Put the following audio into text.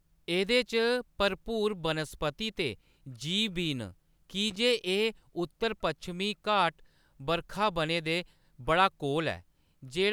एह्‌‌‌दे च भरपूर बनस्पति ते जीव बी न की जे एह्‌‌ उत्तर पच्छमी घाट बरखा बनें दे बड़ा कोल ऐ, जेह्‌‌ड़ा